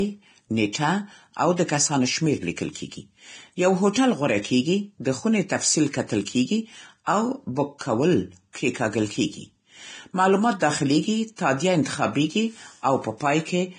نېټه، او د کسانو شمېر لیکل کېږي. یو هوټل غوره کېږي، د خونې تفصیل کتل کېږي او بک‌کول کېکاږل کېږي. معلومات داخلېږي، تادیه انتخابېږي او په پای کې